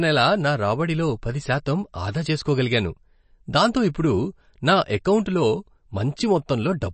నెలా నా రాబడిలో పది శాతం ఆదా చేసుకోగలిగాను, దాంతో ఇప్పుడు నా ఎకౌంటులో మంచి మొత్తంలో